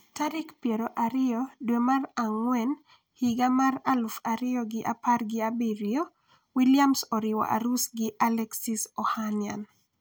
tarik piero ariyo dwe mar ang'wen higa mar aluf ariyo gi apar gi abiriyo Williams oriwo arus gi Alexis Ohanian